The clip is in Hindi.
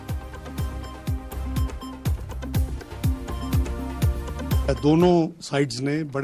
दोनों साइड्स ने बड़े